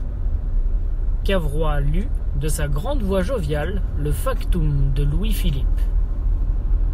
Cavrois lut, de sa grande voix joviale, le factum de Louis-Philippe.